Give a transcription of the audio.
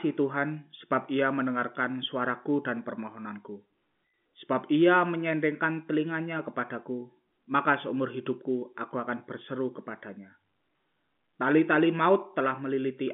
Tuhan sebab ia mendengarkan suaraku dan permohonanku. Sebab ia menyendengkan telinganya kepadaku, maka seumur hidupku aku akan berseru kepadanya. Tali-tali maut telah meliliti